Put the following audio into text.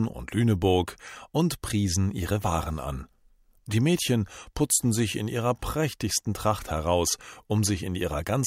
und Lüneburg und priesen ihre Waren an. Die Mädchen putzten sich in ihrer prächtigsten Tracht heraus, um sich in ihrer ganzen